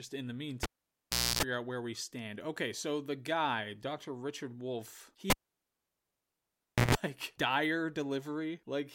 just in the meantime figure out where we stand. Okay, so the guy, Dr. Richard Wolff, he like dire delivery, like